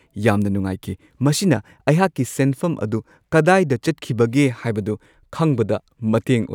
ꯌꯥꯝꯅ ꯅꯨꯡꯉꯥꯏꯈꯤ ꯫ ꯃꯁꯤꯅ ꯑꯩꯍꯥꯛꯀꯤ ꯁꯦꯟꯐꯝ ꯑꯗꯨ ꯀꯗꯥꯏꯗ ꯆꯠꯈꯤꯕꯒꯦ ꯍꯥꯏꯕꯗꯨ ꯈꯪꯕꯗ ꯃꯇꯦꯡ